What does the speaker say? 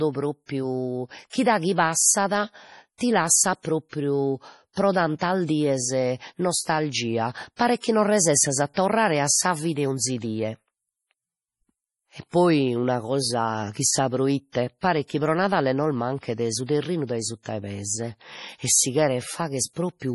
propriu chi daghi passat ti lassat propriu pro tantas dies nostalgia, paret chi non resessas a torrare a sa vida 'e 'onzi die e poi una cosa chissà proite paret chi pro Nadale nos manchet su terrinu dai sutta 'e pês e si cheret fagher propriu